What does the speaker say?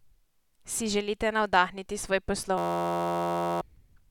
Si želite navdahniti svoj poslovni